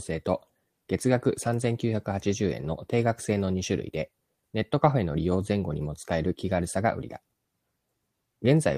制と月額3980円の定額制の2種類で、ネットカフェの利用前後にも使える気軽さが売りだ。現在